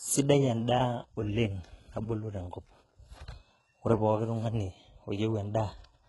Sidai endaa oleng' nabulu tenkop. Ore pookin tung'ani oyieu endaa